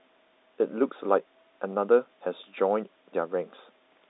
it looks like another has joined their ranks